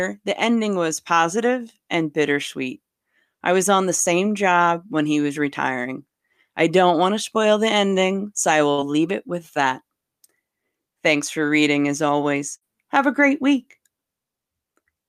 the ending was positive and bittersweet. I was on the same job when he was retiring. I don't want to spoil the ending, so I will leave it with that. Thanks for reading as always. Have a great week.